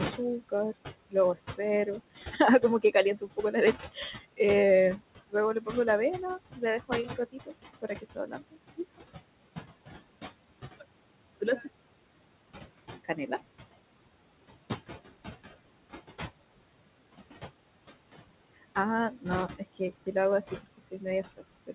azúcar, luego espero. Como que caliento un poco la leche. Eh, luego le pongo la avena y la dejo ahí un ratito para que se ablande. y Listo. ¿Tú lo haces? ¿Canela? Ah, no, es que yo lo hago así porque soy media floja, pero